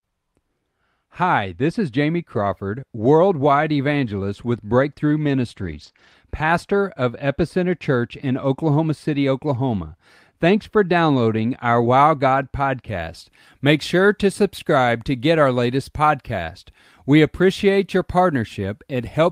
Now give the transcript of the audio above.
Hi, this is Jamie Crawford, worldwide evangelist with Breakthrough Ministries, pastor of Epicenter Church in Oklahoma City, Oklahoma. Thanks for downloading our Wow God podcast. Make sure to subscribe to get our latest podcast. We appreciate your partnership, it helps